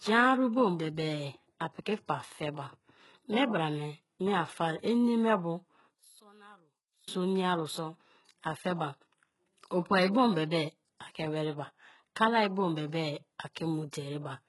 jen aru bo be be-e apiki pa fe ba; mie bra me miefa, eneme bu sono ru, soniarubo a faba; opua bo be be a ke weriba, kalai bo be be a ke mu deriba